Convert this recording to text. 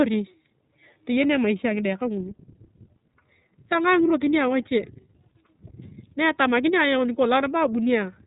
toyen emaisha lua ngide kangulu, tanga ngirotin awache. Na etamakinea ayong nikolong nabo abunio ayong,